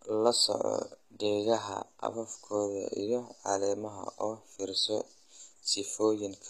la soco geedaha afkoda iyo caleemaha oo fiirso sifooyin